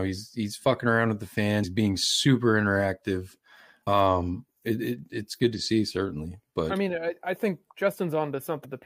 He's he's fucking around with the fans. He's being super interactive. Um, it, it, it's good to see certainly, but I mean, I, I think Justin's on to something the